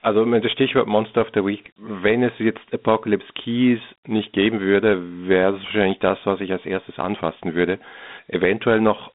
also mit dem Stichwort Monster of the Week, wenn es jetzt Apocalypse Keys nicht geben würde, wäre es wahrscheinlich das, was ich als erstes anfassen würde. Eventuell noch